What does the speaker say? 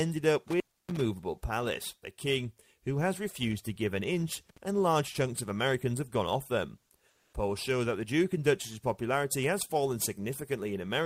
ended up immovable palace, a king who has refused to give an inch and large chunks of Americans have gone off them. Polls show that the Duke and Duchess's popularity has fallen significantly in